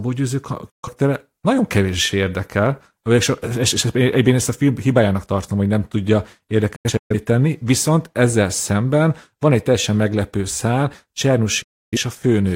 Győző karaktere nagyon kevés érdekel, és, egyben ezt a film hibájának tartom, hogy nem tudja érdekesebbé tenni, viszont ezzel szemben van egy teljesen meglepő szál, Csernus és a főnővér